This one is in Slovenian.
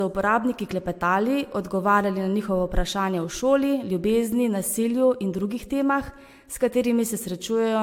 uporabniki klepetali, odgovarjali na njihova vprašanja o šoli, ljubezni, nasilju in drugih temah, s katerimi se srečujejo